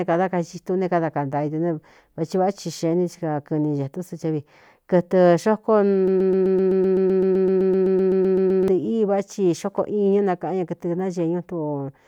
kādá kaitú ne kada kantaa idu ne vátsi vá tsi xe ní ka kɨɨni cātún sa ca vi kɨtɨ xkokɨtɨ íi vá thi xóko iñú nakaꞌan ña kɨtɨ naee ñú itun o